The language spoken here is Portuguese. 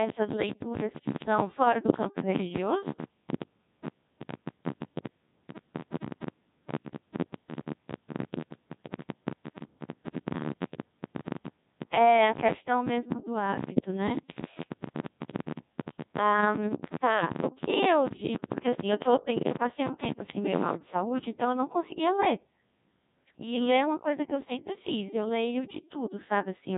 essas leituras que são fora do campo religioso? É a questão mesmo do hábito, né? Ahn, tá, o que eu digo, porque assim, eu tô, ten- eu passei um tempo assim meio mal de saúde, então eu não conseguia ler. E ler é uma coisa que eu sempre fiz. Eu leio de tudo, sabe? Assim, eu